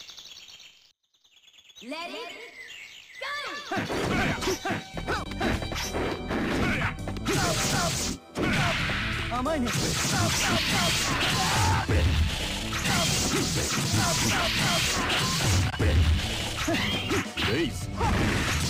甘いねレイズ